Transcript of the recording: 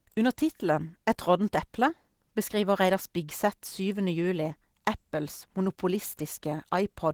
Under tittelen "Et råttent eple" beskriver Reidar Spigseth 7. juli Apples monopolistiske iPod-